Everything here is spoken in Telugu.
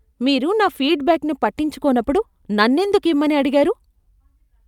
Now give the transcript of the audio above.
మీరు నా ఫీడ్బ్యాక్ను పట్టించుకోనప్పుడు నన్నెందుకు ఇమ్మని అడిగారు?